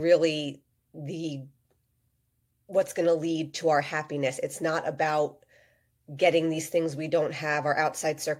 really the what's going to lead to our happiness. It's not about getting these things we don't have, our outside